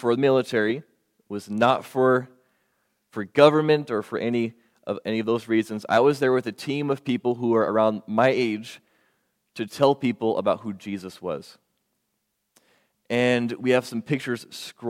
for the military, was not for, for government or for any of any of those reasons. I was there with a team of people who are around my age to tell people about who Jesus was. And we have some pictures scrolling